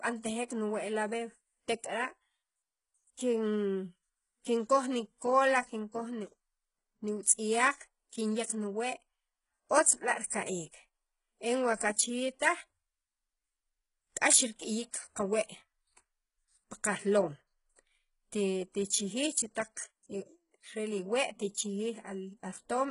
kib'antajek niwee' la b'e' tek'ara' kin kinkoj ni cola kinkoj ni wutz'yaq kinyak niwee' otz b'la' rika'iik en wa kachijij taj k'ax rik'iyik qawee' pi qajloom ti tichijij chetaq re li wee' tichijij altoom